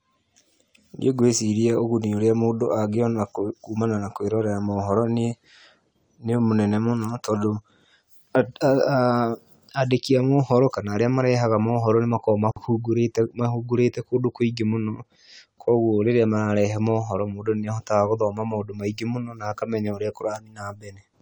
Niĩ ngwĩciria ũguni ũrĩa mũndũ angĩona kumana na kwĩrorera mohoro nĩ nĩ mũnene mũno, tondũ andĩki a mohoro kana arĩa marehaga mohoro nĩmakoagwo mahungurĩte mahungurĩte kũndũ kũingĩ mũno, kuoguo rĩrĩa mararehe mohoro mũndũ nĩahotaga gũthoma maũndũ maingĩ mũno na akamenya ũrĩa kũrathiĩ na mbere.